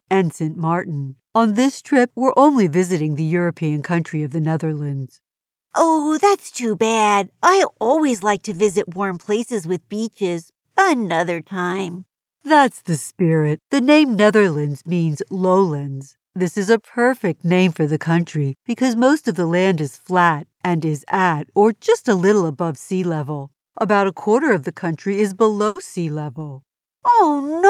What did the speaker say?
and St. Martin. On this trip, we're only visiting the European country of the Netherlands. Oh, that's too bad. I always like to visit warm places with beaches. Another time. That's the spirit. The name Netherlands means lowlands. This is a perfect name for the country because most of the land is flat and is at or just a little above sea level. About a quarter of the country is below sea level. Oh